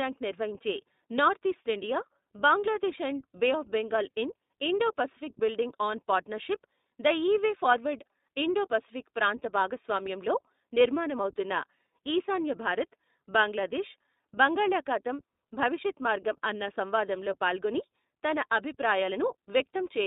నిర్వహించే north east India, Bangladesh and bay of Bengal in Indo Pacific building on partnership the way forward Indo Pacific ప్రాంత భాగస్వామ్యంలో నిర్మాణమవుతున్న ఈశాన్య భారత్, బాంగ్లాదేశ్, బంగాళాఖాతం భవిష్యత్ మార్గం అన్న సంవాదంలో పాల్గొని తన అభిప్రాయాలను వ్యక్తం